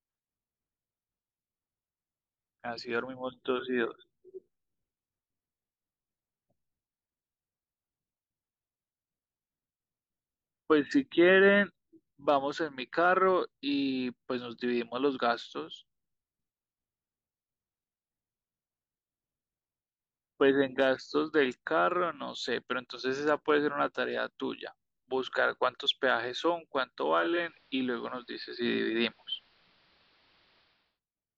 Así dormimos dos y dos. Pues si quieren, vamos en mi carro y pues nos dividimos los gastos. Pues en gastos del carro, no sé, pero entonces esa puede ser una tarea tuya, buscar cuántos peajes son, cuánto valen y luego nos dices si dividimos.